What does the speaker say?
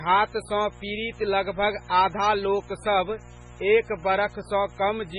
आघातसँ पीड़ित लगभग आधा लोकसभ एक बरखसँ कम